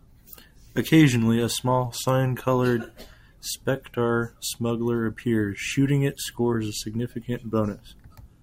Occasionally, a small cyan-colored "Spectar Smuggler" appears; shooting it scores a significant bonus.